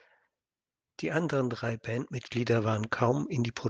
Die anderen drei Bandmitglieder waren kaum in die